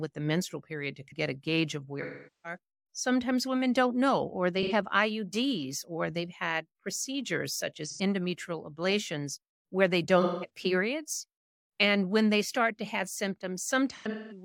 with the menstrual period to get a gauge of where sometimes women don't know, or they have IUDs, or they've had procedures such as endometrial ablations where they don't periods. And when they start to have symptoms, sometimes we